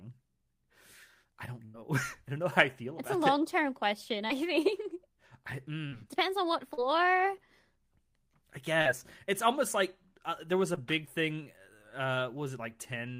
I don't know. I don't know how I feel it's a long term it. question, I think. I, mm. Depends on what floor. I guess it's almost like uh, there was a big thing. Uh, was it like ten